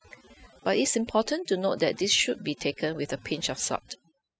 but it's important to note that this should be taken with a pinch of salt